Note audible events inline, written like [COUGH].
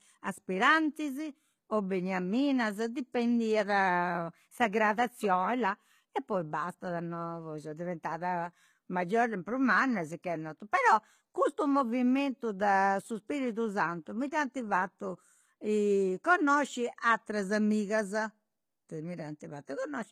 aspirantis, beniaminas, dipendiat sa gradazioni, là. E poi bastada, [HESITATION] diventat maggio prus manna, sicchè, no. Però custu movimentu de su spiritu santu mi dd'ant fatu connosci ateras amigas, mi [UNINTELLIGIBLE] fatu connosci,